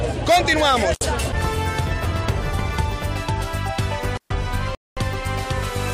Continuamos.